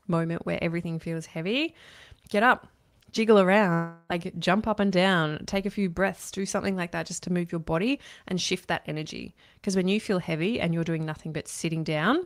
moment where everything feels heavy, get up, jiggle around, like jump up and down, take a few breaths, do something like that just to move your body and shift that energy. Because when you feel heavy and you're doing nothing but sitting down,